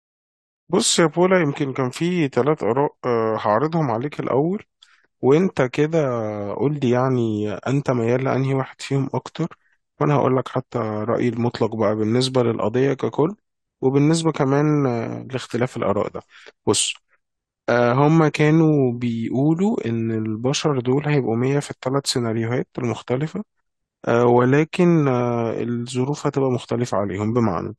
بص يا بولا يمكن كان في ثلاث آراء آه، هعرضهم عليك الأول وانت كده قول لي يعني انت ميال لانهي واحد فيهم اكتر وانا هقول لك حتى رأيي المطلق بقى بالنسبة للقضية ككل وبالنسبة كمان آه، لاختلاف الآراء ده بص آه، هما كانوا بيقولوا ان البشر دول هيبقوا مية في الثلاث سيناريوهات المختلفة آه، ولكن آه، الظروف هتبقى مختلفة عليهم بمعنى